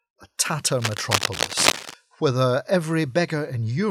a tatter metropolis, whither every beggar in Europe